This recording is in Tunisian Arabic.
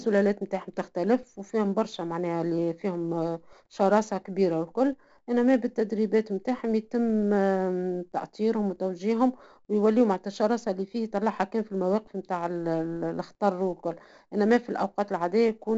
سلالات نتاعهم تختلف ، وفيهم برشا معناها لي فيهم شراسة كبيرة والكل ، انما بالتدريبات تاعهم يتم تأطيرهم وتوجيهم ، ويوليو معناتها الشراسة لي فيه يطلعها كان في المواقف نتاع الخطر وكل ، انما في الأوقات العادية يكون